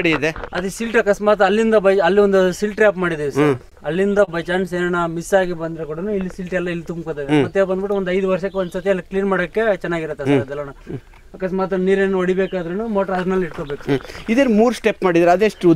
study ಇದೆ ಅದೇ silt ಅಕಸ್ಮಾತ್ ಅಲ್ಲಿಂದ ಬೈ ಅಲ್ಲಿ ಒಂದು ಸಿಲ್ಟ್ ಟ್ರ್ಯಾಪ್ ಮಾಡಿದೀವಿ ಸರ್ ಅಲ್ಲಿಂದ ಬೈ ಚಾನ್ಸ್ ಏನ ಮಿಸ್ ಆಗಿ ಬಂದ್ರೆ ಕೂಡ ಇಲ್ಲಿ ಸಿಲ್ಟ್ ಎಲ್ಲ ಇಲ್ಲಿ ತುಂಬ್ಕೋತದೆ ಮತ್ತೆ ಬಂದ್ಬಿಟ್ಟು ಒಂದು ಐದು ವರ್ಷಕ್ಕೆ ಒಂದ್ಸತಿ ಎಲ್ಲ ಕ್ಲೀನ್ ಮಾಡೋಕ್ಕೆ ಚೆನ್ನಾಗಿರುತ್ತೆ ಸರ್ ಅದೆಲ್ಲ ಅಕಸ್ಮಾತ್ ನೀರೇನು ಹೊಡಿಬೇಕಾದ್ರೂ ಮೋಟರ್ ಅದ್ರಲ್ಲಿ ಇಟ್ಕೋಬೇಕು ಇದ್ರ ಮೂರು ಸ್ಟೆಪ್ ಮಾಡಿದ್ರೆ ಅದೆಷ್ಟು